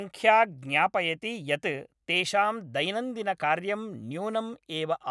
संख्या ज्ञापयति य़त् तेषां दैनन्दिनकार्यं न्यूनम् एव